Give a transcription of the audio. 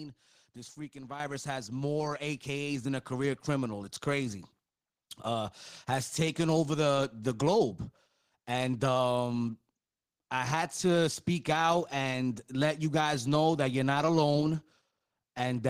this freaking virus has more AKAs than a career criminal. It's crazy. Uh, has taken over the, the globe. And um, I had to speak out and let you guys know that you're not alone and